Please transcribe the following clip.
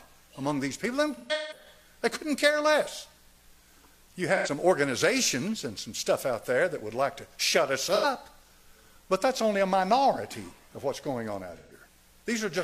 among these people. They don't care. They couldn't care less. You have some organizations and some stuff out there that would like to shut us up, but that's only a minority of what's going on out here. These are just